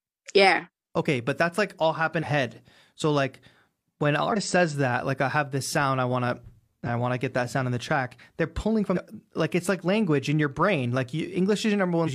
Yeah. Okay, but that's like all happening head. So like when an artist says that, like I have this sound I want to I want to get that sound in the track. They're pulling from like it's like language in your brain. Like you, English is your number one